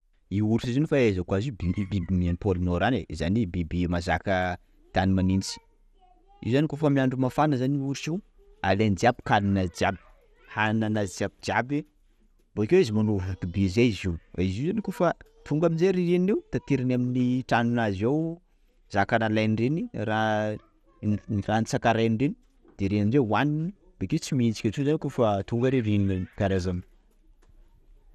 Io orsa io zio fahaizako azy io biby a pôly nord any ai, zany hoe biby mahazaka tany manintsy, io zany koafa aminy andro mafana zany io orsa io alainy jiaby kaly nazy jiaby, hanina nazy jiabijiaby, bokeo izy manova kiby zay izy io, fa izy io zany koafa tonga amizay ririna io, tateriny aminy tranonazy ao zaka nalainy reny, raha nitsakarainy reny, de reny amizay hoaniny, bokeo izy tsy mihetsika tsony koafa tonga ririna io, karaha zany.